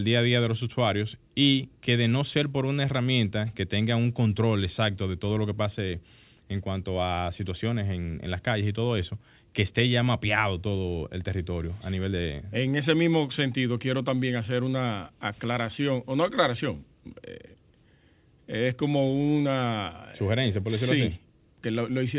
día a día de los usuarios y que de no ser por una herramienta que tenga un control exacto de todo lo que pase en cuanto a situaciones en, las calles y todo eso, que esté ya mapeado todo el territorio a nivel de... En ese mismo sentido, quiero también hacer una aclaración, o no aclaración, eh, es como una... Sugerencia, por decirlo sí, así. Que lo,